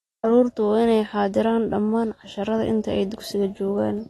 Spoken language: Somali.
Carruurtu waa inay xaadiran dhammaan casharrada inta ay dugsiga joogaan.